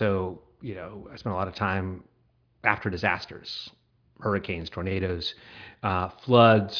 So, you know, I spent a lot of time after disasters, hurricanes, tornadoes, uh, floods,